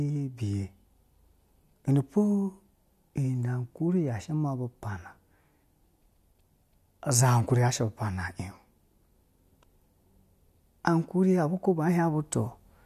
tibiye iyinepo an kuri za shi ma bu pana, zha wa kuri zha shi ma bu pana un, akuri abu kuba hien bufu